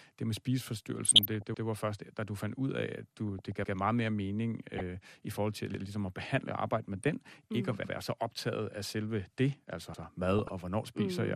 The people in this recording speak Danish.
det med spiseforstyrrelsen, det, det var først, da du fandt ud af, at du, det gav meget mere mening øh, i forhold til ligesom at behandle og arbejde med den, mm. ikke at være så optaget af selve det, altså mad, og hvornår spiser mm. jeg,